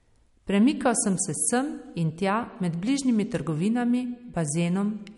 Premikal sem se sem in tja med bližnjimi trgovinami, bazenom